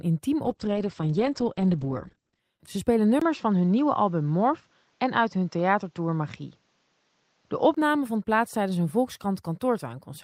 intiem optreden van Jentel en de Boer. Ze spelen nummers van hun nieuwe album Morf en uit hun theatertour Magie. De opname vond plaats tijdens een Volkskrant kantoortuinconcert,